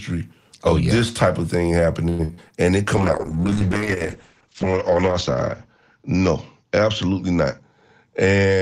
of oh, yeah. this type of thing happening, and it coming out really bad for on our side. No, absolutely not. And